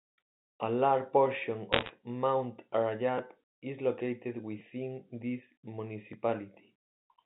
A large portion of Mount Arayat is located within this municipality.